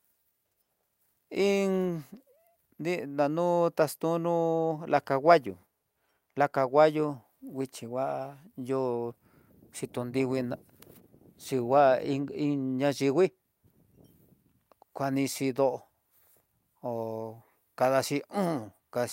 iin di nanuta taxtuno la canguallo, la kanguallo nguixi va'á yó xhikonrivina dingua iin iin ñayingui, kuanixi ndó hóoo kadaxhi ón kadaxhi